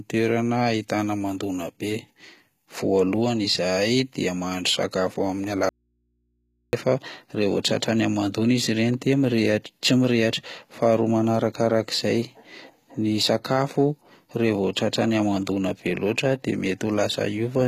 toerana ahitana hamandoana be: voalohany, izahay dia mahandro sakafo amin'ny alalan'ny kanefa raha vao tratran'ny hamandoana izy ireny de mirehatra- tsy mirehatra; faharoa manarakarak'izay, ny sakafo raha vao tratran'ny hamandoana be loatra de mety ho lasa hiova